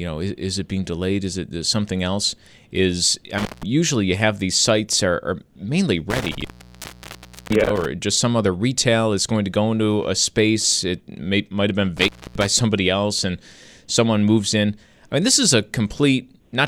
you know is, is it being delayed is it something else is I usually you have these sites are, are mainly ready or just some other retail is going to go into a space it may, might have been somebody else and someone moves in I mean this is a complete not